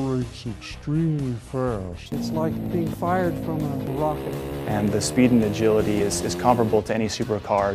extremely fast. It's like being fired from a rocket. And the speed and agility is, is comparable to any supercar,